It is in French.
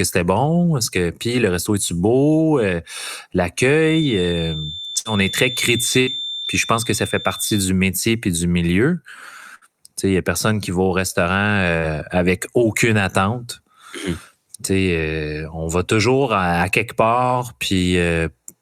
c'était bon? Est-ce que puis le resto est-tu beau? Euh, l'accueil? Euh, tu sais, on est très critique, puis je pense que ça fait partie du métier puis du milieu. Tu sais, il n'y a personne qui va au restaurant avec aucune attente euh, on va toujours à, quelque part, puis euh,